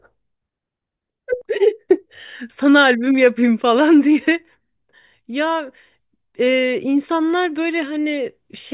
Sana albüm yapayım falan diye. Ya e, insanlar böyle hani şey